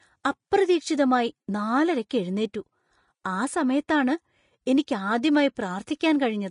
അപ്രതീക്ഷിതമായി നാലരയ്ക്കു എഴുന്നേറ്റു, ആ സമയത്താണ് എനിക്ക് ആദ്യമായി പ്രാർത്ഥിക്കാൻ കഴിഞ്ഞത്.